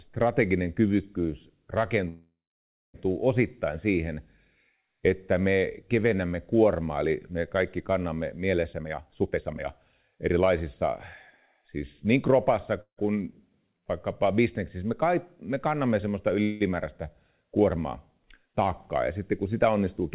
strateginen kyvykkyys rakentuu osittain siihen, että me kevennämme kuormaa, eli me kaikki kannamme mielessämme ja suhteissamme ja erilaisissa, siis niin kropassa kuin vaikkapa bisneksissä, me, kai, me kannamme semmoista ylimääräistä kuormaa, taakkaa. Ja sitten kun sitä onnistuu